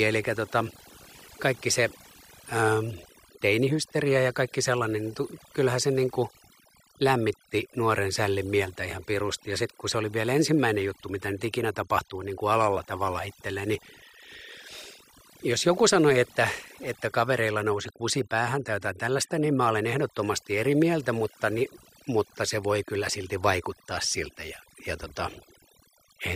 eli tota, kaikki se ähm, teinihysteria ja kaikki sellainen, niin tu, kyllähän se niin kuin lämmitti nuoren sällin mieltä ihan pirusti. Ja sitten kun se oli vielä ensimmäinen juttu, mitä nyt ikinä tapahtuu niin kuin alalla tavalla itselleen, niin jos joku sanoi, että, että kavereilla nousi kusi päähän tai jotain tällaista, niin mä olen ehdottomasti eri mieltä, mutta, niin, mutta se voi kyllä silti vaikuttaa siltä. Ja, ja tota, ei